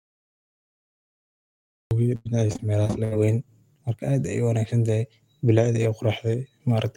waxaa wowiga dinacisa laga mawayo marka aad ayey u wanagsan